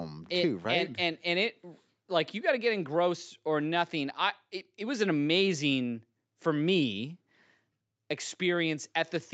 it, too, right? And, and and it like you got to get engrossed or nothing. I it, it was an amazing for me experience at the